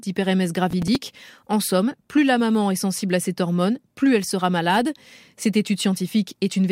d'hyper-MS gravidique. En somme, plus la maman est sensible à cette hormone, plus elle sera malade. Cette étude scientifique est une